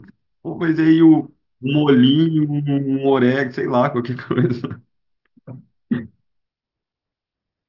Pô, mas aí o, um molhinho, um, um orégano, sei lá, qualquer coisa.